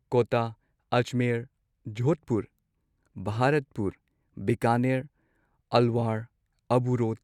Kota, Ajmer, Jodhpur, Bharatpur, Bikaner, Alwar, Abu road